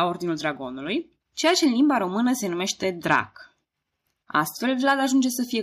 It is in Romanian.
ordinul dragonului, ceea ce în limba română se numește drac. Astfel, Vlad ajunge să fie